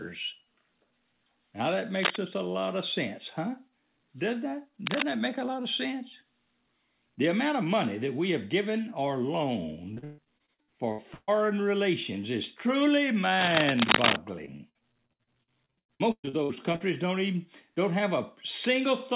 Now that makes us a lot of sense, huh? Doesn't that, doesn't that make a lot of sense? The amount of money that we have given or loaned for foreign relations is truly mind boggling. Most of those countries don't even don't have a single